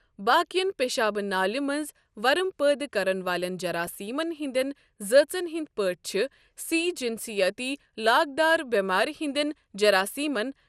باقین پیشابہٕ نالہِ منٛز ورم پٲدٕ كرن والین جراشیمن ہندین زاژن ہٕندِ پٲٹھی چھ سی جِنسِیٲتی لاگدار بیمارِ ہندٮ۪ن جراثیمن